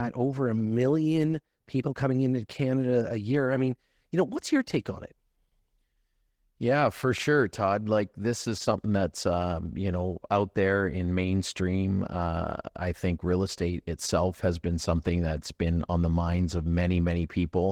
over a million people coming into Canada a year. I mean, you know, what's your take on it? Yeah, for sure, Todd. Like this is something that's um, you know out there in mainstream. Uh, I think real estate itself has been something that's been on the minds of many, many people,